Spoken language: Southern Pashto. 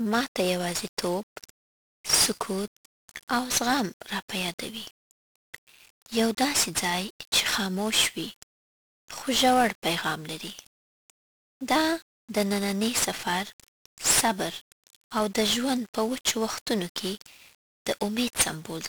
ما ته یوازیتوب، سکوت، او زغم راپه یادوي. یو داسې ځای چې خاموش وي، خو ژور پیغام لري. دا د نن نني سفر، صبر، او د ژوند په وچو وختونو کې د امید سمبول